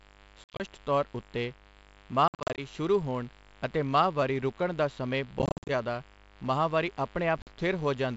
ਸਪੱਸ਼ਟ ਤੌਰ ਉੱਤੇ, ਮਾਹਵਾਰੀ ਸ਼ੁਰੂ ਹੋਣ ਅਤੇ ਮਾਹਵਾਰੀ ਰੁਕਣ ਦਾ ਸਮੇਂ ਬਹੁਤ ਜ਼ਿਆਦਾ ਮਹਾਵਾਰੀ ਆਪਣੇ ਆਪ ਸਥਿਰ ਹੋ